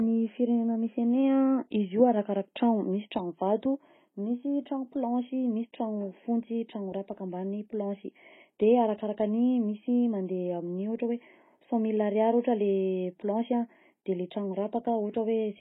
amin'ny firegnena misy agnay a, izy io arakaraky trano, misy tragno vato, misy tragno planchy, misy tragno fontsy, tragno rapaka ambany planchy, de arakarakan'igny misy mandeha amin'ny ohatra hoe cent mille ariary ohatra le planchy a, de la tragno rapaka ohatra hoe